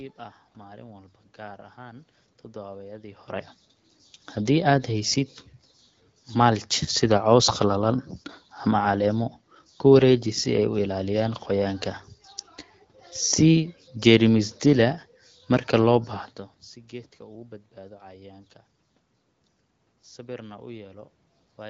leh ‘kan waa